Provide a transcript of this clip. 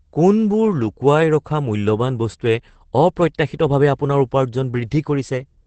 কোনবোৰ লুকুৱাই ৰখা মূল্যৱান বস্তুৱে অপ্ৰত্যাশিতভাৱে আপোনাৰ উপাৰ্জন বৃদ্ধি কৰিছে?